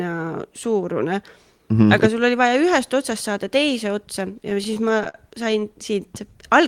suurune mm. -hmm. aga sul oli vaja ühest otsast saada teise otsa ja siis ma sain siit